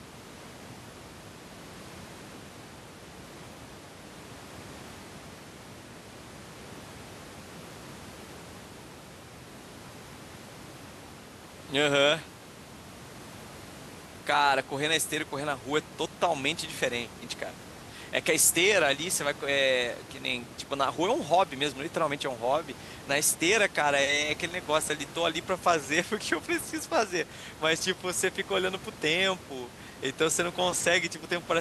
Aham. Cara, correr na esteira e correr na rua é totalmente diferente, cara. É que a esteira ali, você vai. É, que nem. Tipo, na rua é um hobby mesmo, literalmente é um hobby. Na esteira, cara, é aquele negócio ali, tô ali pra fazer porque eu preciso fazer. Mas, tipo, você fica olhando pro tempo, então você não consegue, tipo, o tempo parece